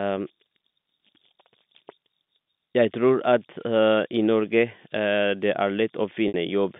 Jeg tror at i Norge det er lett å finne jobb